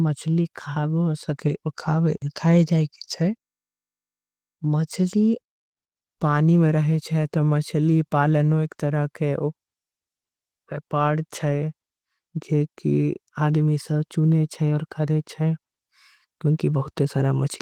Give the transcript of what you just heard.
मचली खाब। हो सके उखाबे खाये जाए की चाए मचली पानी। में रहे चाए तो मचली पालनो एक तरह के पैपार। चाए जे की आदमी सब चूने चाए और खारे चाए। तो उनकी बहुत्ते सरा मचली